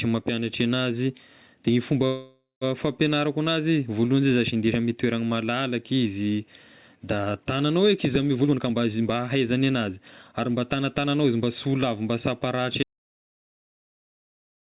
mampianatry anazy, de e fomba fampiagnarako anazy voaloha zay zashy indesy ame toeragna malalaka izy, da tagnànao eky izy ame voalohany ka mba ahiz- ahaizany anazy ary mba tagnàtagnànao izy mba sy ho lavo, mba sy amparatry